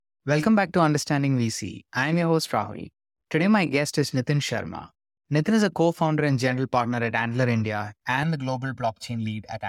Welcome back to Understanding VC. I am your host Rahul. Today my guest is Nitin Sharma. Nitin is a co-founder and general partner at Antler India and the global blockchain lead at